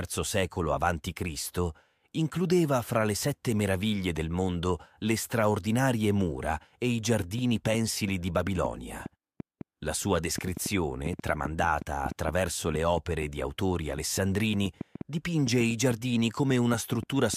III secolo a.C., includeva fra le sette meraviglie del mondo le straordinarie mura e i giardini pensili di Babilonia. La sua descrizione, tramandata attraverso le opere di autori alessandrini, dipinge i giardini come una struttura